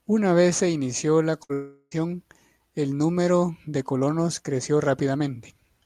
Una vez se inició la colonización, el número de colonos creció rápidamente.